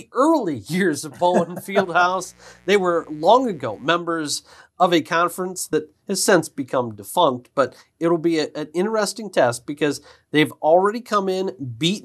early years of Bowen Fieldhouse. They were long ago members of a conference that has since become defunct, but it'll be a, an interesting test because they've already come in, beaten